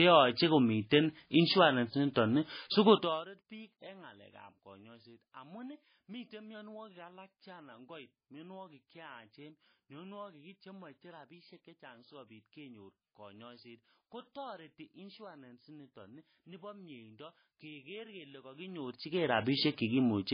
cheyochei komiten insurance nitoni sikotoret biik eng' ng'alekab kanyaiset amun miten mionwokik alak chanan koit miyonwokik cheyachen miyonwokik chemochei rapishek chechang' sikobit kenyor kanyaishet kotoreti insurance niton nibo miyeindo keker kele kakonyorchigei rapishek chekimuchei